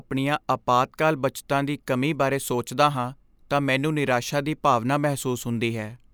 ਆਪਣੀਆਂ ਅਪਾਤਕਾਲ ਬੱਚਤਾਂ ਦੀ ਕਮੀ ਬਾਰੇ ਸੋਚਦਾ ਹਾਂ ਤਾਂ ਮੈਨੂੰ ਨਿਰਾਸ਼ਾ ਦੀ ਭਾਵਨਾ ਮਹਿਸੂਸ ਹੁੰਦੀ ਹੈ।